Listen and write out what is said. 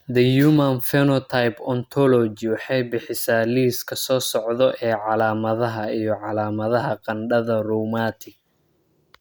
The Human Phenotype Ontology waxay bixisaa liiska soo socda ee calaamadaha iyo calaamadaha qandhada Rheumatic.